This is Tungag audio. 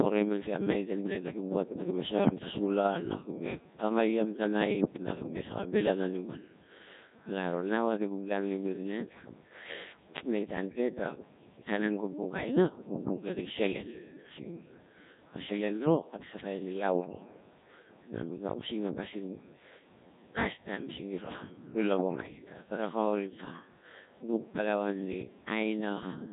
boro i mang sikei pulakai ta ki buat a kime so iam ta sula, na kime tangai iam ta naip, na kime saka bilan anim. Kalaro, nau ate buk dang nimi ri nat nei dang ke ta, tan ang ku buk aina, ku buk ia nei selen. A selen ro kate sereai ni lau ro na mika using a pasin kastam singira ri lovongai ta karata ol ta buk palau ani aina